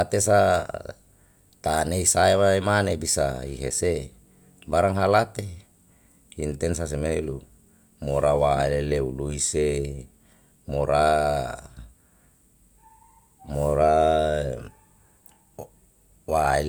sa ta'a nei sae mae mane bisa hi hese barang ha late inten sa seme helu mora wa'a ele leu lui se mora mora wa'a